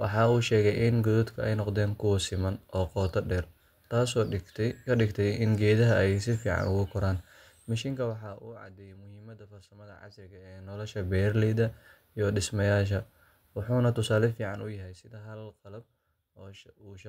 Waxa uu sheegay in godadku ay noqdeen kuwo siman oo qoto dheer, taasoo ka dhigtay in geedaha ay si fiican ugu koraan. Mishiinkan waxa uu caddeeyay muhiimadda farsamada casriga ah ee nolosha beeraleyda iyo dhisayaasha, wuxuuna tusaale fiican u yahay sida hal qalab uu